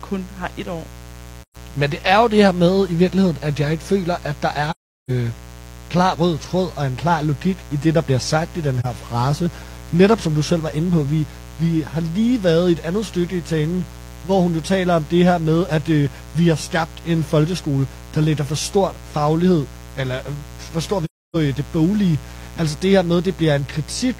kun har et år. Men det er jo det her med i virkeligheden, at jeg ikke føler, at der er øh, klar rød tråd og en klar logik i det, der bliver sagt i den her frase. Netop som du selv var inde på, vi, vi har lige været i et andet stykke i talen, hvor hun jo taler om det her med, at øh, vi har skabt en folkeskole, der lægger for stor faglighed, eller øh, for stor øh, det boglige. Altså det her med, det bliver en kritik